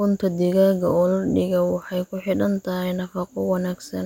Ukunta digaaga oo la dhigaa waxay ku xidhan tahay nafaqo wanaagsan.